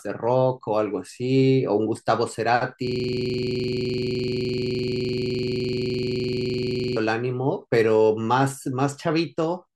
de rock o algo así, o un Gustavo Cerati, el ánimo, pero más, más chavito,